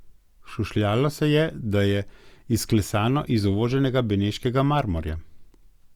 Šušljalo se je, da je izklesano iz uvoženega beneškega marmorja.